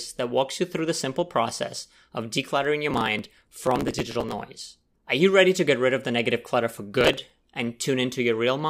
that walks you through the simple process of decluttering your mind from the digital noise. Are you ready to get rid of the negative clutter for good and tune into your real